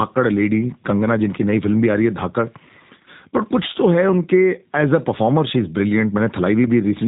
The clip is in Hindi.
धाकड़ लेडी कंगना जिनकी नई फिल्म भी आ रही है धाकड़ बट कुछ तो है उनके as a performer she is brilliant मैंने थलाई भी रिसेंटली